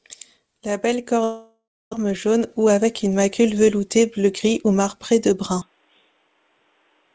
Labelle cordiforme jaune ou avec une macule veloutée bleu-gris ou marbrée de brun.